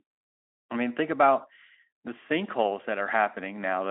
I mean, think about the sinkholes that are happening now that